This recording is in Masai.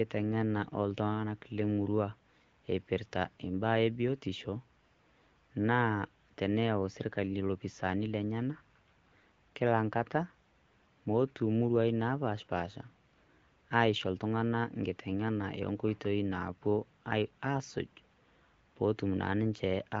tengiteng'a oltung'anak le murua ibaa ebiotisho naa teneyau sirkali ilopisani lenyenak Kila engata meetu imuruaii naapashapasha aisho iltung'anak engitenge'ena oo nkoitoi naapuo aasuj peetum naa ninche